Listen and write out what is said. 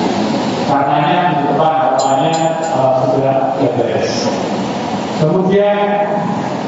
Kemudian